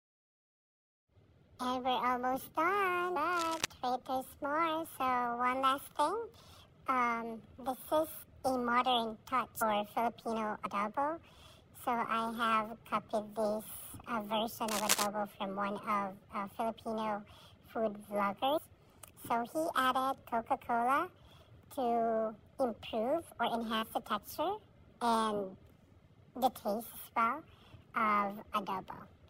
And we're almost done, but wait, there's more. So one last thing. Um, this is a modern touch for Filipino adobo. So I have copied this uh, version of adobo from one of uh, Filipino food vloggers. So he added Coca-Cola to improve or enhance the texture and the taste as well of adobo.